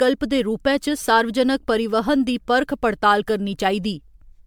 विकल्प दे रूपै च सार्वजनक परिवहन दी परख पड़ताल करनी चाहिदी।